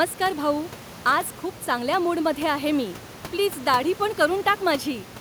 नमस्कार भाऊ. आज खूप चांगल्या मूडमध्ये आहे मी. प्लीज दाढीपण करून टाक माझी.